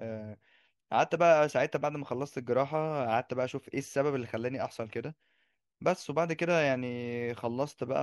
آه قعدت بقى ساعتها بعد ما خلصت الجراحة قعدت بقى أشوف إيه السبب اللي خلاني أحصل كده بس وبعد كده يعني خلصت بقى